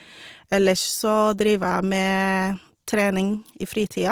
Ellers så driver jeg med trening i fritida.